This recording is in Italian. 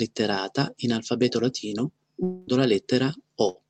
traslitterata in alfabeto latino usando la lettera "Ö".